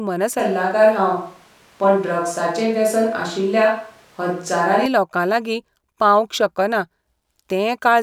मनसल्लागार हांव, पूण ड्रग्साचें व्यसन आशिल्ल्या हज्जारांनी लोकांलागीं पावंक शकना तें